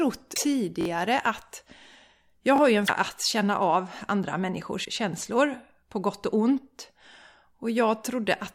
trott tidigare att jag har ju en att känna av andra människors känslor, på gott och ont. Och jag trodde att